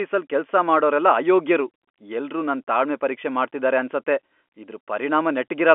Official ಕೆಲ್ಸ ಮಾಡೋರೆಲ್ಲ ಅಯೋಗ್ಯರು, ಎಲ್ರು ನನ್ ತಾಳ್ಮೆ ಪರೀಕ್ಷೆ ಮಾಡ್ತಿದಾರೆ ಅನ್ಸತ್ತೆ, ಇದ್ರ್ ಪರಿಣಾಮ ನೆಟ್ಗಿರಲ್ಲ.